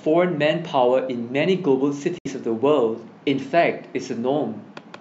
foreign manpower in many global cities of the world in fact is a norm